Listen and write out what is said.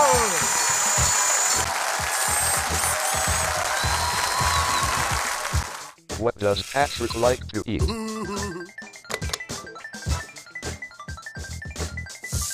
What does Patrick like to eat?